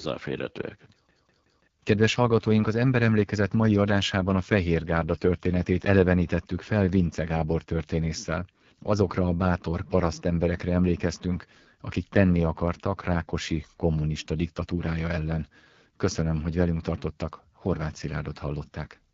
hozzáférhetőek. Kedves hallgatóink, az emberemlékezet mai adásában a Fehér Gárda történetét elevenítettük fel Vince Gábor történésszel. Azokra a bátor parasztemberekre emlékeztünk, akik tenni akartak Rákosi kommunista diktatúrája ellen. Köszönöm, hogy velünk tartottak, Horváth Szilárdot hallották.